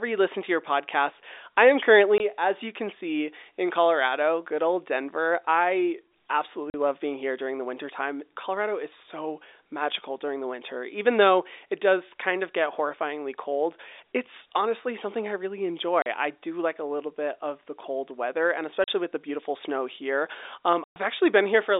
you listen to your podcasts. I am currently, as you can see, in Colorado, good old Denver. I absolutely love being here during the wintertime. Colorado is so magical during the winter. Even though it does kind of get horrifyingly cold, it's honestly something I really enjoy. I do like a little bit of the cold weather, and especially with the beautiful snow here. Um, I've actually been here for a